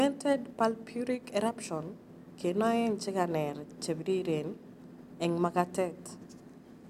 Pigmented purpuric eruption kenoen chekaneer chebriren eng' makatet